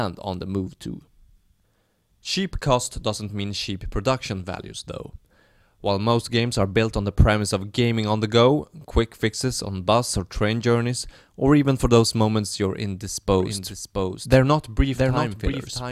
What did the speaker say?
and on the move too. Cheap cost doesn't mean cheap production values though. While most games are built on the premise of gaming on the go, quick fixes on bus or train journeys, or even for those moments you're indisposed, they're not brief time fillers.